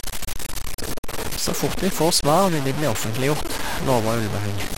Så fort vi får svar vil de bli offentliggjort , lover Ulvehøj.